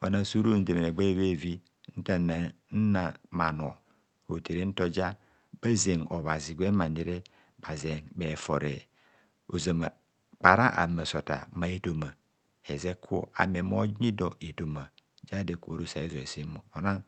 Ona surun demene egba evi evi ntannan bhanor otere ntoja bhaze obhazi gwem anire bhazen bhefore ozam kpara ame ase otar efoma ejeku ame monyidor etoma ja do eku bha roso a'zoi sem ona